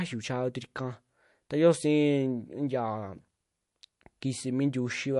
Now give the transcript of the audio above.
xiaayu chaa kuturika ta yoo si'i unyaa kisii mi ntiuxiva,